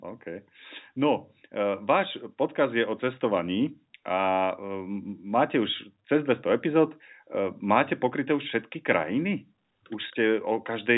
OK. No, uh, váš podkaz je o cestovaní a uh, máte už cez 200 epizód. Uh, máte pokryté už všetky krajiny? Už ste o každej